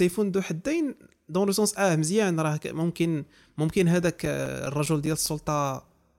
سيف ذو حدين دون لو سونس اه مزيان راه ممكن ممكن هذاك آه، الرجل ديال السلطه